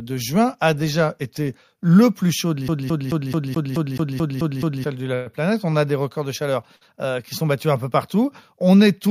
juin a déjà été le plus chaud de l'échelle de la planète. On a des records de chaleur euh, qui sont battus un peu partout. On étouffe